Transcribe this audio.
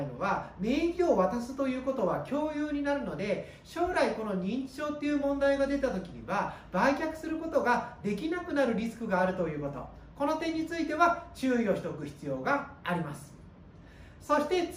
いのは名義を渡すということは共有になるので将来この認知症っていう問題が出た時には売却することができなくなるリスクがあるということこの点については注意をしておく必要がありますそして